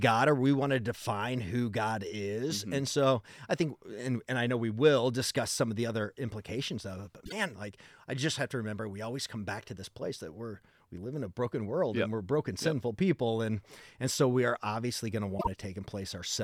God or we want to define who God is. Mm-hmm. And so I think and and I know we will discuss some of the other implications of it, but man, like I just have to remember we always come back to this place that we're we live in a broken world yep. and we're broken yep. sinful people and and so we are obviously going to want to take in place